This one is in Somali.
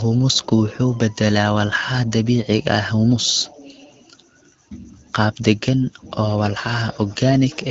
humusku wuxuu u beddelaa walxaha dabiiciga ah humus, qaab deggan oo walxaha organic